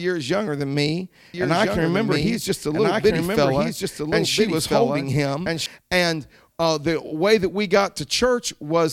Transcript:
years younger than me. And I can remember he's just a little bitty fella, and she was holding him. And uh, the way that we got to church was